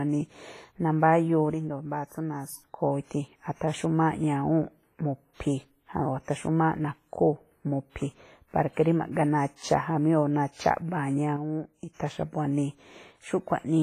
wanii. Nambáyuu ríndo̱o mbáá tsú naskhoo ithi, athaxúmááꞌ ñawúúnꞌ mu̱phii̱, o̱ athaxúmááꞌ nakhúu̱ mu̱phi̱, para ke rí ma̱ꞌga nacha̱ jamí o̱ nacha̱ áꞌba̱a̱n ñawúúnꞌ itha xa̱bu̱ wanii. Xúꞌkhui̱ aꞌnii